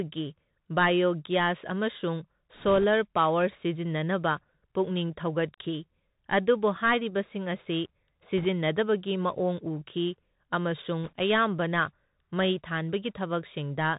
biogas ꯑꯃꯁꯨꯡ solar power ꯁꯤꯖꯤꯟꯅꯅꯕ ꯄꯨꯛꯅꯤꯡ ꯊꯧꯒꯠꯈꯤ, ꯑꯗꯨꯕꯨ ꯍꯥꯏꯔꯤꯕꯁꯤꯡ ꯑꯁꯤ ꯁꯤꯖꯤꯟꯅꯗꯕꯒꯤ ꯃꯑꯣꯡ ꯎꯈꯤ ꯑꯃꯁꯨꯡ ꯑꯌꯥꯝꯕꯅ ꯃꯩ ꯊꯥꯟꯕꯒꯤ ꯊꯕꯛꯁꯤꯡꯗ